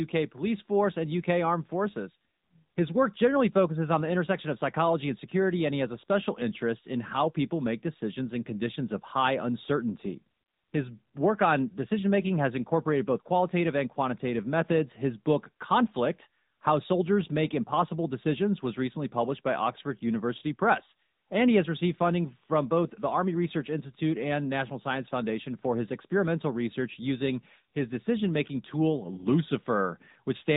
UK police force and UK armed forces. His work generally focuses on the intersection of psychology and security, and he has a special interest in how people make decisions in conditions of high uncertainty. His work on decision making has incorporated both qualitative and quantitative methods. His book, Conflict How Soldiers Make Impossible Decisions, was recently published by Oxford University Press. And he has received funding from both the Army Research Institute and National Science Foundation for his experimental research using his decision making tool, Lucifer, which stands